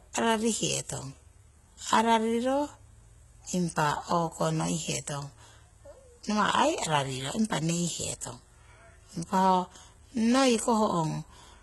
ararihe tong arariro impa o'konoi hetong nawa' aii arariro neihetong. Impa ho noiko